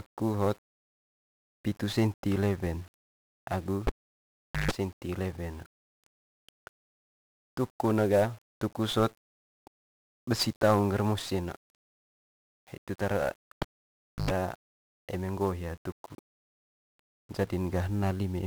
paku hot pitu senti lewe'n agu senti lewe'n ne. Tuku ne gah tuku sot besi taung ngger musi'n ne hitu tara keta eme nggo hia tuku, jadi'n gah hena lime